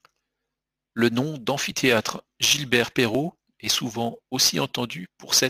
Le nom d'Amphithéâtre Gilbert Perreault est souvent aussi entendu pour cet